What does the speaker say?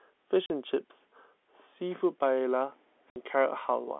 Fish and Chips Seafood Paella and Carrot Halwa